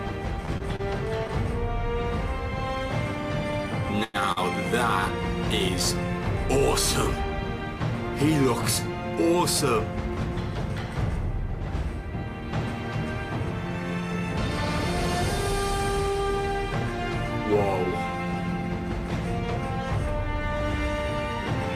He looks awesome. Whoa.